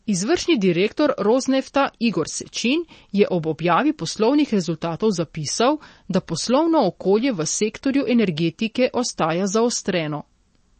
Izvršni direktor Rosnefta Igor Sečin je ob objavi poslovnih rezultatov zapisal, da poslovno okolje v sektorju energetike ostaja zaostreno.